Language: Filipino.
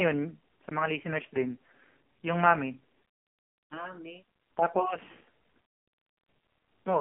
yun, sa mga listeners din, yung mami. Mami. Tapos, oh,